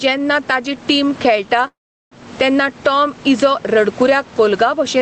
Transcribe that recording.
जेन्ना ताजी टीम खेळटा तेन्ना टॉम इझो रडकुऱ्या कोलगाभशेन